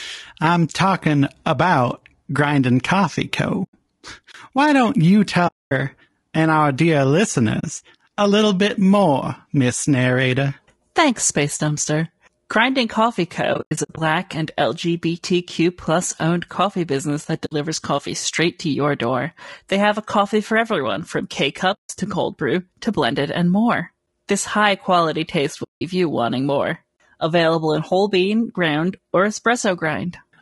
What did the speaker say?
I'm talking about Grinding Coffee Co. Why don't you tell her and our dear listeners a little bit more, Miss Narrator? Thanks, Space Dumpster. Grinding Coffee Co. is a black and LGBTQ plus owned coffee business that delivers coffee straight to your door. They have a coffee for everyone, from K cups to cold brew to blended and more. This high quality taste will leave you wanting more. Available in whole bean, ground, or espresso grind.